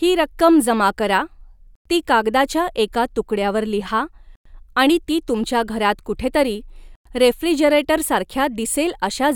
ही रक्कम जमा करा, ती कागदाच्या एका तुकड्यावर लिहा आणि ती तुमच्या घरात कुठेतरी रेफ्रिजरेटरसारख्या, दिसेल अशा